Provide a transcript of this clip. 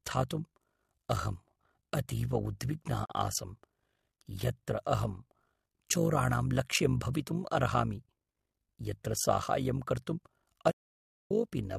स्थातुम् अहम् अतीव उद्विग्नः आसं, यत्र अहं चोराणां लक्ष्यं भवितुम् अर्हामि, यत्र साहाय्यं कर्तुम् कोऽपि न